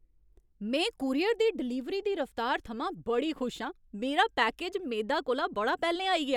में कूरियर दी डलीवरी दी रफ्तार थमां बड़ी खुश आं। मेरा पैकेज मेदा कोला बड़ा पैह्लें आई